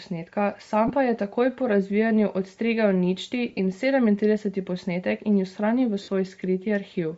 posnetka, sam pa je takoj po razvijanju odstrigel ničti in sedemintrideseti posnetek in ju shranil v svoj skriti arhiv.